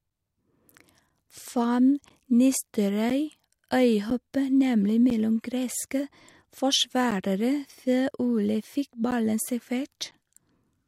Van Nistelrooy øyhoppet nemlig mellom greske forsvarere, før Ole fikk ballen servert.